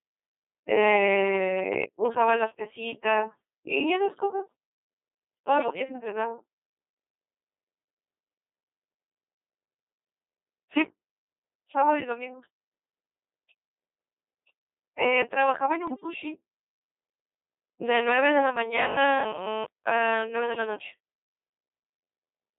eh, usaba las pesitas y esas cosas. Todos los días entrenaba. Sí, sábado y domingo. Eh, trabajaba en un sushi de 9 de la mañana a 9 de la noche.